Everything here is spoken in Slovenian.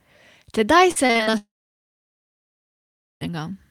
Tedaj se je na nedolžnega.